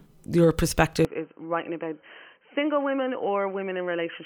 your perspective is writing about single women or women in relationships?